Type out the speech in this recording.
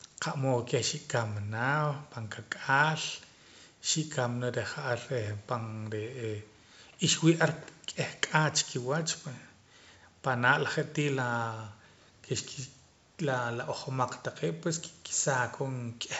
qa'mood keh xi'kamana pan kak'aal xi'kamana ja'ar reh pan re'eh y xwii'ar k'eh k'aa chi kiwach pue panaa' je'tii la ke xkii la ojomaq taqee' pues ke xkisaa koon k'eh